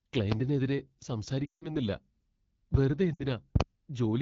ക്ലയന്റിനെതിരെ സംസാരിക്കണമെന്നില്ല, വെറുതെ എന്തിനാ ജോലി